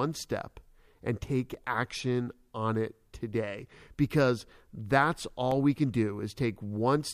one step and take action on it today because that's all we can do is take one